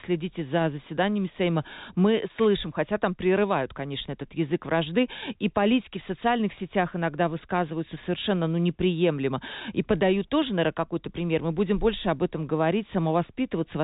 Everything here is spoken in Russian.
следите за заседаниями Сейма. Мы слышим, хотя там прерывают, конечно, этот язык вражды. И политики в социальных сетях иногда высказываются совершенно ну, неприемлемо. И подают тоже, наверное, какой-то пример. Мы будем больше об этом говорить, самовоспитываться,